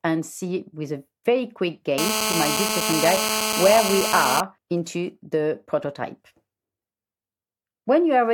and see with a very quick gaze to my discussion guide where we are into the prototype. When you are